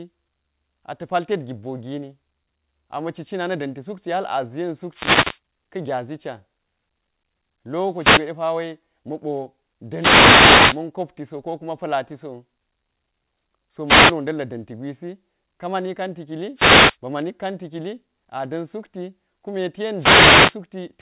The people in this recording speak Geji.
ata̱ pa̱ltet gibbo gini, ama̱ cina̱ na̱ da̱nti sukti ha̱r a ziyen sukti, ka gyazi ca̱. lokoci gwedepa̱ wai ma̱po ɗa̱nɗe ma̱n koptiso pa̱la̱tiso, so ma̱pa̱l wuɗalla̱ da̱nti guise, ka̱ma̱ni ka̱nti kili, ba̱ ma̱nik ka̱nti kili ba̱ ma̱nik ka̱nti kili aɗan sukti, kume ta̱yen ɗanti gi sukti